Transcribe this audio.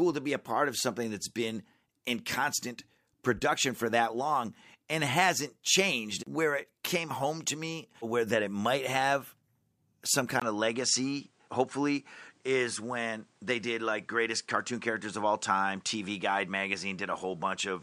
to be a part of something that's been in constant production for that long and hasn't changed. Where it came home to me, where that it might have some kind of legacy hopefully, is when they did like greatest cartoon characters of all time. TV Guide magazine did a whole bunch of